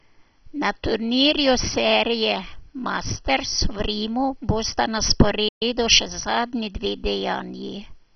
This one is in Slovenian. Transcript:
Na turnirju serije masters v Rimu bosta na sporedu še zadnji dve dejanji.